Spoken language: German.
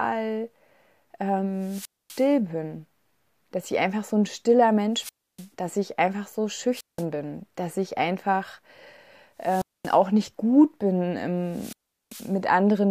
ähm, bin, dass ich einfach so ein stiller Mensch dass ich einfach so schüchtern bin, dass ich einfach auch nicht gut bin, ähm, mit anderen